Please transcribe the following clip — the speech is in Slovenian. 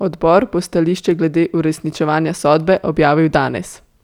Odbor bo stališče glede uresničevanja sodbe objavil danes.